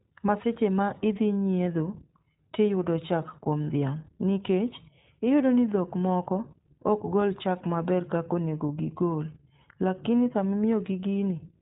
ma seche ma idhi nyiedho to iyudo chak kuom dhiang' nikech iyudo ni dhok moko ok gol chak maber kaka onego gigol lakini seche ma imiyogi gini